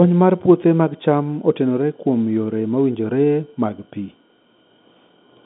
Kony mar puothe mag cham otenore kuom yore mowinjore mag pi.